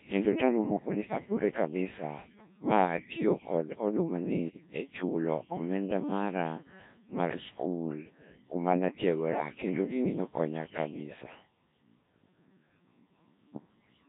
kendo ndalo moko ne apure kabisa, ma atio kod odumani e chulo omenda mara mar skul kuma natiegoraa, kendo gini nokonya kabisa.